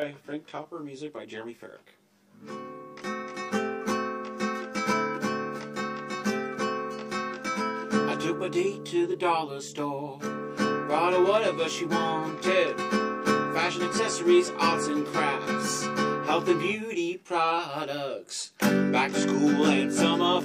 Frank Topper, music by Jeremy Ferrick. I took my date to the dollar store, bought her whatever she wanted fashion accessories, arts and crafts, health and beauty products, back to school and summer